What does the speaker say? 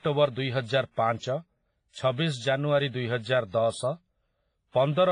October ଦୁଇହଜାରପାଞ୍ଚ, ଛବିଶ January ଦୁଇହଜାରଦଶ, ପନ୍ଦର